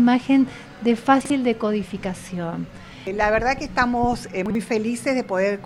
imagen de fácil decodificación. Eh, la verdad que estamos eh, muy felices de poder